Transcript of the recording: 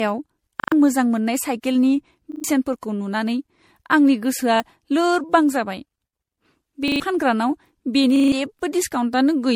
आं मोजां मोन्नाय साइकेलनि बेसेनफोरखौ नुनानै आंनि गोसोआ लोरबां जाबाय। बे फानग्रानाव बेनि जेबो डिसकाउन्टआनो